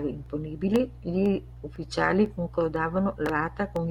imponibile, gli ufficiali concordavano la "rata" con il